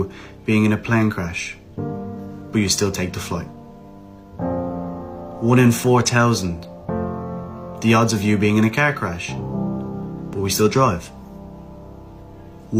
being in a plane crash. But you still take the flight. One in 4,000. The odds of you being in a car crash. But we still drive.